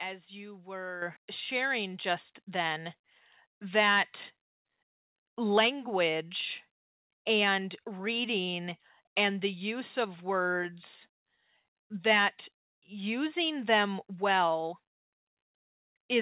as you were sharing just then that language and reading and the use of words that using them well is